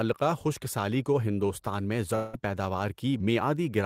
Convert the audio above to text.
متعلقہ خشک سالی کو ہندوستان میں پیداوار کی میعادی